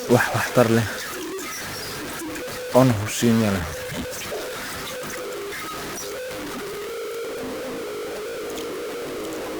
wax waxtar leh one cusinya leh.